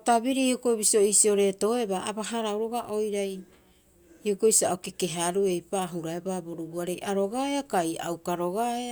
tabirii hioko'i bisio iisio reetoebaa, aba- harau roga'a oirai, hioko'i sa o keke- haaruu eipa'oo a huraebaa bo ruguarei. A rogaea kai a uka rogaea,